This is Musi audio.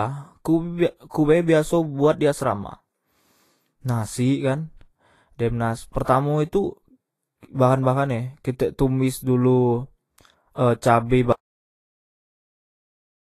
mudah kum b ku be biaso buat di asrama nasik kan dem nas pertamo e tu nahan bahane kite tumes dulu e cabe